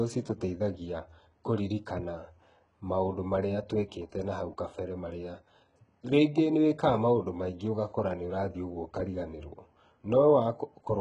itũteithagia kũririkana maũndũ marĩa twekĩte nahau kabere marĩa, rĩngĩ nĩwĩkaga maũndũ maingĩ ũgakorwa nĩũrathii ũkariganĩriwo, nowakorwo